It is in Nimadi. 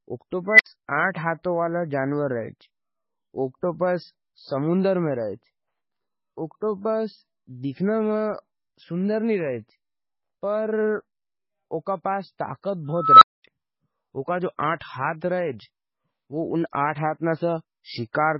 उक्टोपस आठ हातो वाला जानवर रहेज। उक्टोपस समुन्दर में रहेज। उक्टोपस दिखना में सुन्दर नहीं रहेज। पर उका पास ताकत उका जो आठ हात रहेज। वो उन आठ हातने से शिकार